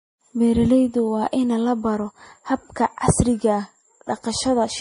Beeralayda waa in la baro hababka casriga ah ee dhaqashada